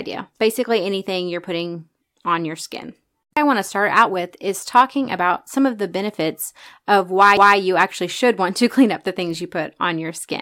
idea. Basically anything you're putting on your skin. I want to start out with is talking about some of the benefits of why you actually should want to clean up the things you put on your skin.